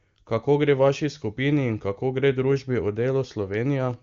Kako gre vaši skupini in kako gre družbi Odelo Slovenija?